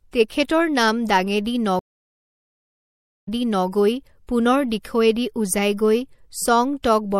তেখেতৰ নাম দাঙেদি নগৈ পুনৰ দিখৌৱেদি উজাই গৈ ছং টক